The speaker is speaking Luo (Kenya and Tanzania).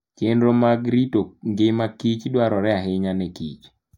Chenro mag rito ngima kichdwarore ahinya ne kich